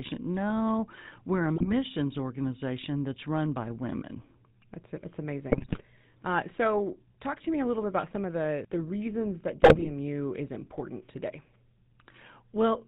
No, we're a missions organization that's run by women. That's, that's amazing. Uh, so, talk to me a little bit about some of the, the reasons that WMU is important today. Well,